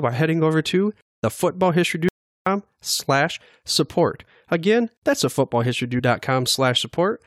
by heading over to thefootballhistorydude.com slash support. Again, that's thefootballhistorydudecom slash support.